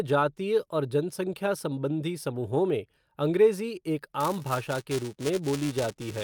जातीय और जनसंख्या संबंधी समूहों में अँग्रेज़ी एक आम भाषा के रूप में बोली जाती